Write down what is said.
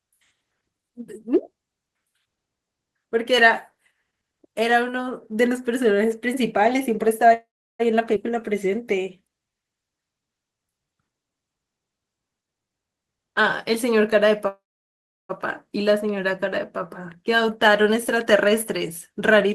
¿Mm? porque era Era uno de los personajes principales, siempre estaba ahí en la película presente. Ah, el señor cara de papa y la señora cara de papa, que adoptaron extraterrestres. Rarito,